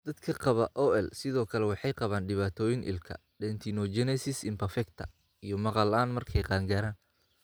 Dadka qaba OI sidoo kale waxay qabaan dhibaatooyin ilko (dentinogenesis imperfecta) iyo maqal la'aan markay qaangaaraan.